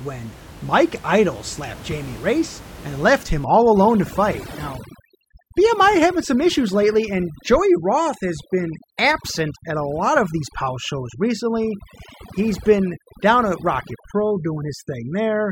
when Mike Idol slapped Jamie Race and left him all alone to fight. Now, BMI having some issues lately, and Joey Roth has been absent at a lot of these POW shows recently. He's been down at Rocket Pro doing his thing there,